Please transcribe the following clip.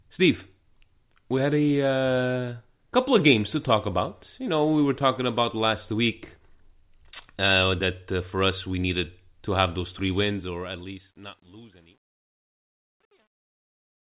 Steve, we had a uh, couple of games to talk about. You know, we were talking about last week uh, that uh, for us we needed to have those three wins or at least not lose any. Let me ask you something.